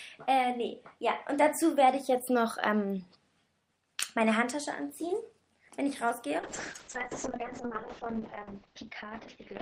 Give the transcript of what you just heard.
äh, nee, ja. Und dazu werde ich jetzt noch ähm, meine Handtasche anziehen, wenn ich rausgehe. Und zwar ist es so eine ganz normale von ähm, Picard, ist die, glaube